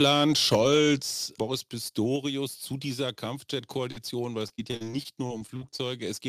Scholz, Boris Pistorius zu dieser Kampfjet-Koalition, weil es geht ja nicht nur um Flugzeuge, es